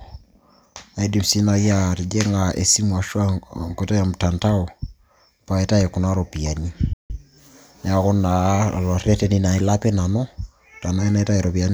naidim sii naji atijing'a esimu ashua enkoitoi e mtandao pee aitayu kuna ropiyiani neeku naa lelo irreteni naji lapik nanu tenayieu naitayu iropiyiani